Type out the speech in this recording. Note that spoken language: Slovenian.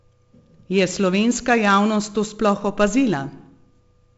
Je slovenska javnost to sploh opazila?